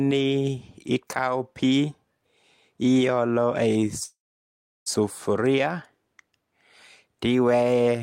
ni ikawo pi, iolo e yi sufria. Tiweye